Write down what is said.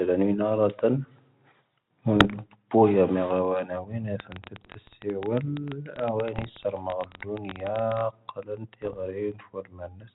ʻⴰⴷʻⵉ ʻⴰⵏ'ⵉ ʻⵉⵏ'ⵉ ʻⴰⵏ'ⵉ ʻⴰⵔʻⴰⵜⴰⵍ. ʻⴰⵡⵉⵢⴰⵎ ʻⴰⵡʻⴰⵏⴰⵡⵉⵏⴰ ʻⴰⵏ'ⵉ ʻⴰⵏⵜⴰⵜ ʻⵙⵉʻⴰⵡⴻⵍ. ʻⴰⵡⴰⵉⵏⵉ ʻⵙⴰⵔⵎ'ⴰ ʻⵍʻⵓⵏⵉⴰ ʻⵇⴰⵍⴰⵏⵜ ʻⵉ'ⴳⴰⵔⴻⵉⵏ ʻⴼⴰⵔⵎⴰⵏ ⵏʻⴰⵙⴰⵏ.